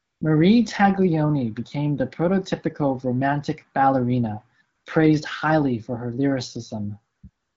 Marie Taglioni became the prototypical Romantic ballerina, praised highly for her lyricism.